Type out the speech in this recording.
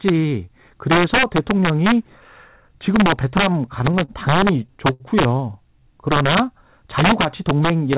그래서 대통령이 지금 뭐 베트남 가는 건 당연히 좋고요. 그러나 자유가치 동맹이라고